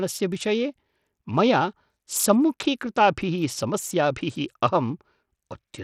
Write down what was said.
विषये मया सम्मुखीकृताभिः समस्याभिः अहं